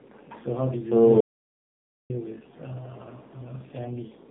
so how did you deal deal with uh uh family